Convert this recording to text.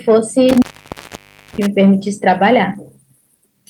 fosse me permitisse trabalhar.